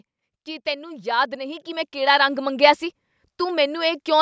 ਕੀ ਤੈਨੂੰ ਯਾਦ ਨਹੀਂ ਕੀ ਮੈਂ ਕਿਹੜਾ ਰੰਗ ਮੰਗਿਆ ਸੀ? ਤੂੰ ਮੈਨੂੰ ਇਹ ਕਿਉਂ